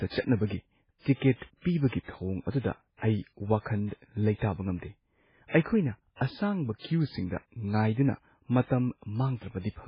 ꯆꯠꯅꯕꯒꯤ ꯇꯤꯀꯦꯠ ꯄꯤꯕꯒꯤ ꯊꯧꯑꯣꯡ ꯑꯗꯨꯗ ꯑꯩ ꯋꯥꯈꯟ ꯂꯩꯇꯥꯕ ꯉꯝꯗꯦ; ꯑꯩꯈꯣꯏꯅ ꯑꯁꯥꯡꯕ ꯀ꯭ꯌꯨꯁꯤꯡꯗ ꯉꯥꯏꯗꯨꯅ ꯃꯇꯝ ꯃꯥꯡꯗ꯭ꯔꯕꯗꯤ